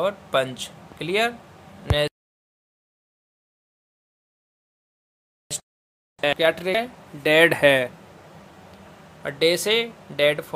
और punch clear क्या trick है डेड है और डे से डेड